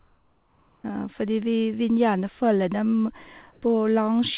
Fordi vi vil gjerne følge dem på lang